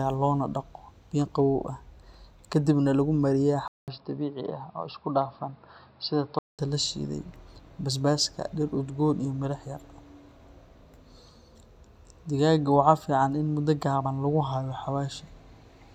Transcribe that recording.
loona dhaqo biyo qabow ah, kadibna lagu mariyaa xawaash dabiici ah oo isku dhafan sida toonta la shiiday, basbaaska, dhir udgoon, iyo milix yar. Digaaga waxaa fiican in muddo gaaban lagu hayo xawaasha